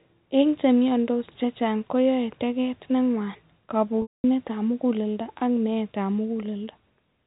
Eng' chemiondos chechang' koyoe teget neng'wan, kabuukyinet ab muguleldo ak meet ab muguleldo